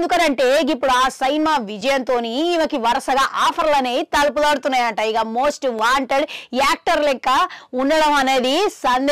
ఎందుకనంటే ఇప్పుడు ఆ సైన్మా విజయంతో ఈమెకి వరుసగా ఆఫర్లు అనేవి తలుపులాడుతున్నాయంట ఇక మోస్ట్ వాంటెడ్ యాక్టర్ లెక్క ఉండడం అనేది సందేహం